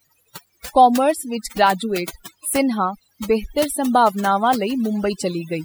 Commerce ਵਿੱਚ graduate, Sinha ਬਿਹਤਰ ਸੰਭਾਵਨਾਵਾਂ ਲਈ ਮੁੰਬਈ ਚਲੀ ਗਈ।